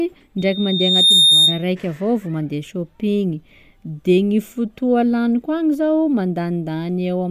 ndraiky mandeha agnatiny boara raiky avao vao mandeha shoppigny, de gny fotoà laniko agny zô mandanindany eo